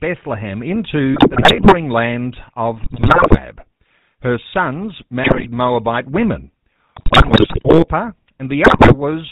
Bethlehem into the neighboring land of Moab. Her sons married Moabite women. One was Orpah and the other was